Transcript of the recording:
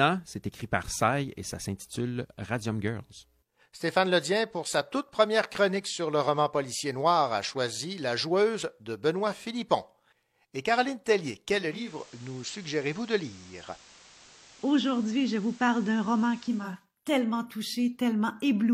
C'est écrit par Saï et ça s'intitule Radium Girls. Stéphane Ledien, pour sa toute première chronique sur le roman policier noir, a choisi La joueuse de Benoît Philippon. Et Caroline Tellier, quel livre nous suggérez-vous de lire? Aujourd'hui, je vous parle d'un roman qui m'a tellement touchée, tellement éblouie,